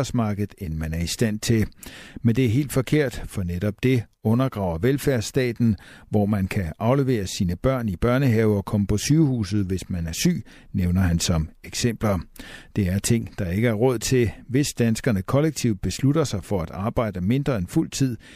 arbejdsmarkedet, end man er i stand til. Men det er helt forkert, for netop det undergraver velfærdsstaten, hvor man kan aflevere sine børn i børnehave og komme på sygehuset, hvis man er syg, nævner han som eksempler. Det er ting, der ikke er råd til, hvis danskerne kollektivt beslutter sig for at arbejde mindre end fuld tid,